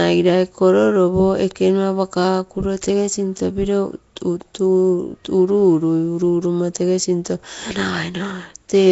girai kororopo ekenuapakakuro tese sinto piro uru urui, uru urumo tese sinto nagai ino tee